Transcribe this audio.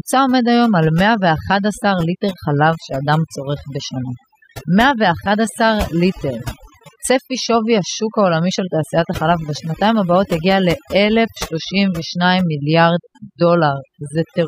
עומד היום על 111 ליטר חלב שאדם צורך בשנה. 111 ליטר. צפי שווי השוק העולמי של תעשיית החלב בשנתיים הבאות יגיע ל-1,032 מיליארד דולר. זה